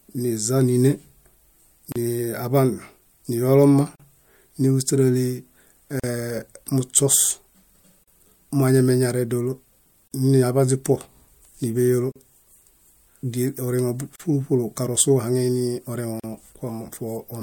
niza níne aḃaniyoloma néhuśirali muśos moañameñare dólo niġalo aḃaźipuo níḃeyolo diel oriŋo fúlu fúlu karosu kuɦaŋeni mowamaŋami.